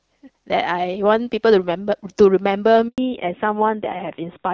that I want people to remember remember me as someone that I have inspire